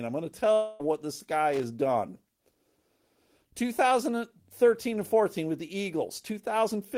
I'm going to tell what this guy has done. 2013 and 14 with the Eagles, 2015